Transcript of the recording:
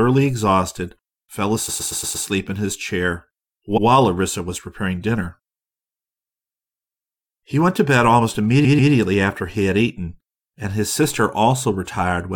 thoroughly exhausted, fell asleep in his chair while Orissa was preparing dinner. He went to bed almost immediately after he had eaten, and his sister also retired